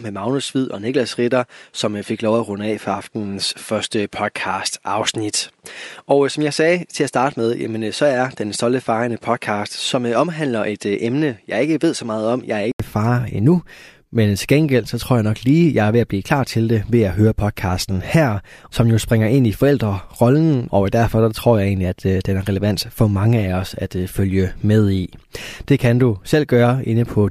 med Magnus Hvid og Niklas Ritter, som øh, fik lov at runde af for aftenens første podcast afsnit. Og øh, som jeg sagde til at starte med, jamen, så er Den Stolte Far en podcast, som omhandler et emne, jeg ikke ved så meget om, jeg er ikke far endnu, men til gengæld så tror jeg nok lige, jeg er ved at blive klar til det ved at høre podcasten her, som jo springer ind i forældrerollen, og derfor der tror jeg egentlig, at øh, den er relevant for mange af os at øh, følge med i. Det kan du selv gøre inde på